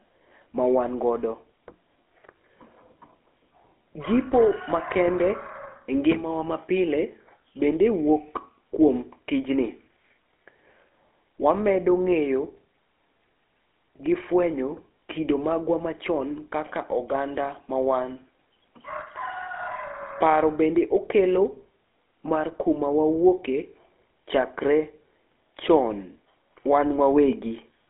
ma wangodo. Jipo makende e ngimawa mapile bende wuok kuom tijni. Wamedo ng'eyo gi fwenyo kido magwa machon kaka oganda ma wan, paro bende okelo mar kuma wawuoke chakre chon wan wawegi.